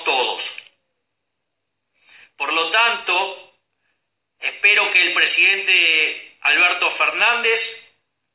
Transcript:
todos. Por lo tanto, espero que el presidente Alberto Fernández